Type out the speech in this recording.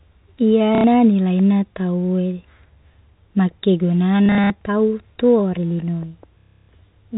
Iyena nilaina tauwe, makkegunana tau tuo ri linowe.